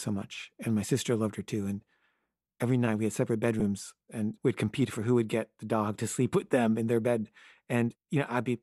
so much. And my sister loved her too. And every night we had separate bedrooms and we'd compete for who would get the dog to sleep with them in their bed. And, you know, I'd be,